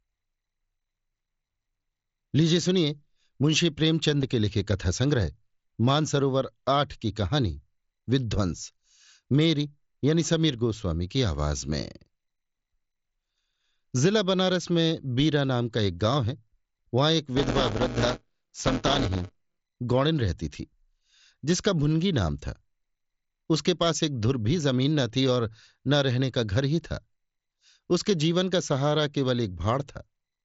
लीजिए सुनिए मुंशी प्रेमचंद के लिखे कथा संग्रह मानसरोवर आठ की कहानी विध्वंस मेरी यानी समीर गोस्वामी की आवाज में जिला बनारस में बीरा नाम का एक गांव है वहां एक विधवा वृद्धा संतानहीन गौणिन रहती थी जिसका भुनगी नाम था उसके पास एक धुर भी जमीन न थी और न रहने का घर ही था उसके जीवन का सहारा केवल एक भाड़ था